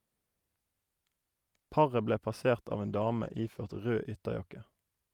Paret ble passert av en dame iført rød ytterjakke.